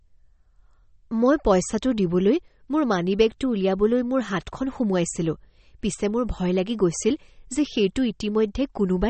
মই পইচাটো দিবলৈ মোৰ মানিবেগটো উলিয়াবলৈ মোৰ হাতখন সোমোৱাইছিলোঁ। পিছে মোৰ ভয় লাগি গৈছিল যে সেইটো ইতিমধ্যে কোনোবাই